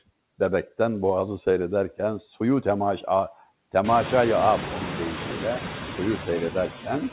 Bebek'ten Boğaz'ı seyrederken suyu temaş temaşayı ab onun deyişiyle suyu seyrederken